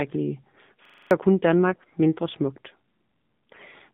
for gør kun Danmark mindre smukt.